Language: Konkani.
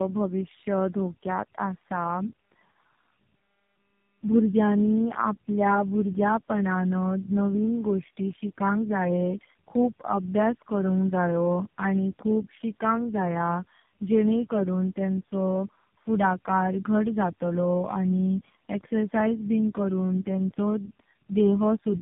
भविष्य डोक्यात असा। बीर्ग्यानी आपल्या भुर्ग्या पाणांत नवीन गोष्टी शीकांग जायें खूप अभ्यास करुंग जायो आनी खूप शीकांग जाया जेनेकादे तेंचो फुदकार घात जातलो। आनी एक्सरसाइज ब करुन तेंचो देह